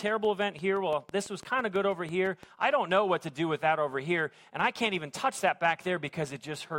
terrible event here. Well, this was kind of good over here. I don't know what to do with that over here. And I can't even touch that back there because it just hurts